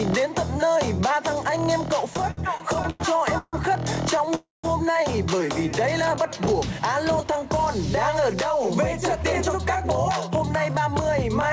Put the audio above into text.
đến tận nơi ba thằng anh em cậu phất không cho em khất trong hôm nay bởi vì đấy là bắt buộc alo thằng con đang ở đâu về chặt tiền.